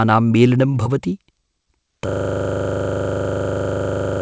मेलनं भवति